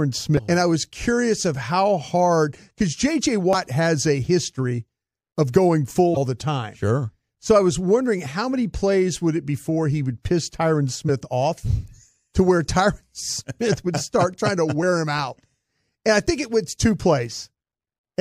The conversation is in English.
Smith. And I was curious of how hard because J.J. Watt has a history of going full the time. Sure. So I was wondering how many plays would it before he would piss Tyron Smith off to where Tyron Smith would start trying to wear him out. And I think it was two plays.